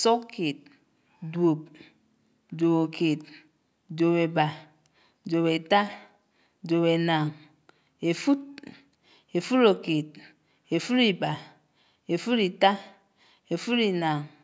usukéd, duob, duobòkéd, duob'ébá, duob'étá, duob'énáñ, éfud, éfuròkéd, éfur'íbá, éfur'ítá, éfur'ínáñ,